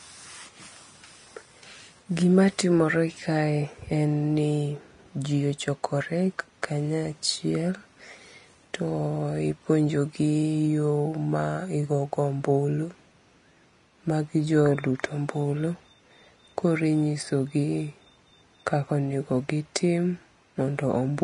Gimatimore kae en ni ji ochokore kanyo achiel, to ipuonjogi yo ma igogo ombulu, magi jo lut ombulu , koro inyisogi kaka onego gitim mondo